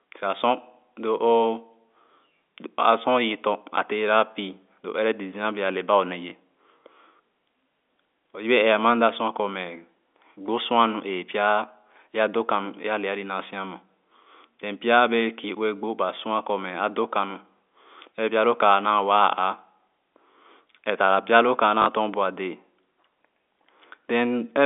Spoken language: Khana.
Siga sor luo iaba sor oyiitɔ a teera a pi loo ɛrɛ dɛzia abee ale ba o neye bu yebe ee ama mda sua Kormɛ gbo suamu ee pya ado kanu ee ale ani naasi ama then pya wɛ̃ɛ̃ Kii ue gbo ba sua Kor me ado Kanu yere pya lo ka a na waa a āā ēē taw pya lo ka anator adɛɛ bu a ɗɛɛ then ɛrɛ